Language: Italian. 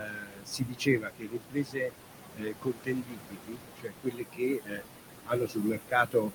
si diceva che le imprese eh, contendibili, cioè quelle che eh, hanno sul mercato